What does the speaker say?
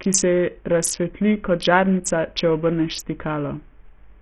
ki se razsvetli kot žarnica, če obrneš stikalo.